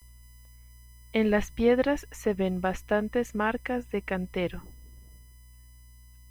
En las piedras se ven bastantes marcas de cantero.